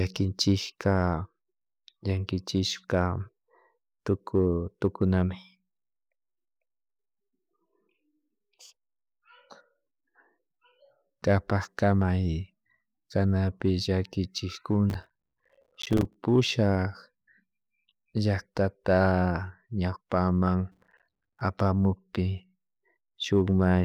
llakichika llakichishka tukuy tukunami kapak kamay kanapi llakichikuna shuk pushak llaktata ñawpaman apamukpi shuk mashi